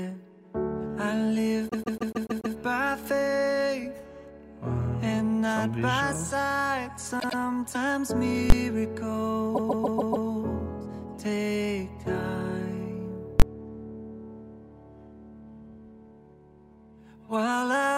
I live by faith side by side, sometimes miracles take time. While I